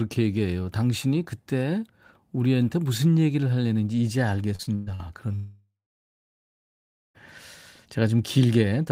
그렇게 얘기해요. 당신이 그때 우리한테 무슨 얘기를 하려는지 이제 알겠습니다. 그런 제가 좀 길게